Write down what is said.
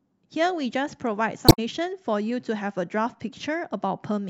here we just provide some information for you to have a draft picture about perming